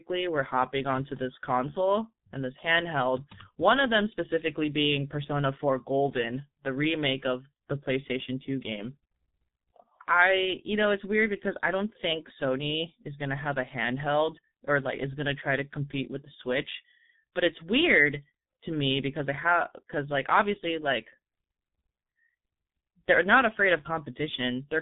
were hopping onto this console and this handheld. One of them specifically being Persona 4 Golden, the remake of the PlayStation 2 game. I, you know, it's weird because I don't think Sony is going to have a handheld or like is going to try to compete with the Switch. But it's weird to me because they have, because like obviously like they're not afraid of competition. Their